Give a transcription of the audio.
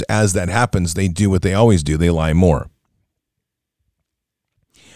as that happens, they do what they always do they lie more.